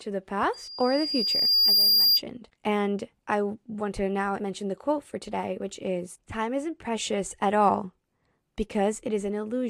to the past or the future, as I've mentioned. And I want to now mention the quote for today, which is Time isn't precious at all because it is an illusion.